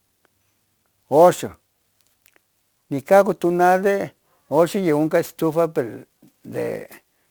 Oxo nicacu tunali oxi yi onca estufa pero, de